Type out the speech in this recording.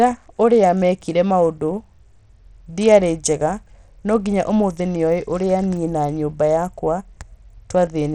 ĩrĩa mekire maũndũ ndĩarĩ njega, na nginya ũmũthĩ nĩoĩ ũrĩa niĩ na nyũmba yakwa twathĩnĩkire